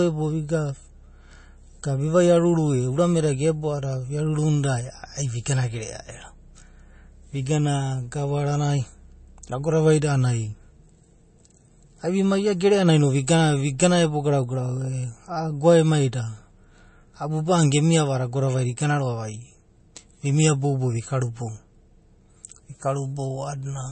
ebo viga viua’aruru urame da gebo va a’adada viarurinida e ai vigana gerea ere. Vigana gavara nai. agoda vaida ai vimai ia gereanai no vigana ebo garau garau. ala goae mai da abu ba’ananai gemiava a’adada agoda vaida igana roa viavia boubou vikarobou. uikaiubou a’adina.